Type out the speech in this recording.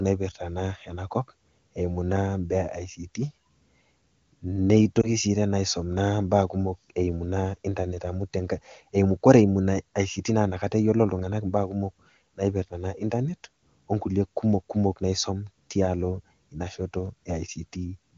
naipirta naa enakop, eimu naa imbaa e ICT, neitoki naa sii teena aisom imbaa kumok eimu naa internet. Kore eimu ina ICT, naa inakata eyiolou iltung'ana imbaa kumok, naipirta naa internet o kulie kumok kumok naisom tilo ena shote e ICT